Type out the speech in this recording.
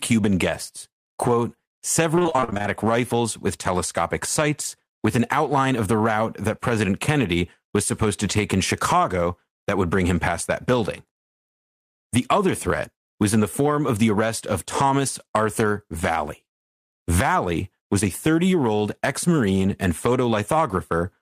Cuban guests. Quote, several automatic rifles with telescopic sights, with an outline of the route that President Kennedy was supposed to take in Chicago that would bring him past that building. The other threat was in the form of the arrest of Thomas Arthur Vallee. Vallee was a 30 year old ex Marine and photolithographer